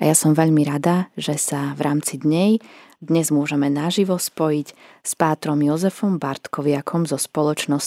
a ja som veľmi rada, že sa v rámci dnej dnes môžeme naživo spojiť s pátrom Jozefom Bartkoviakom zo spoločnosti